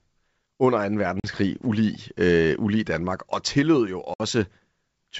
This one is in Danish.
under 2. verdenskrig, uli, øh, uli Danmark, og tillod jo også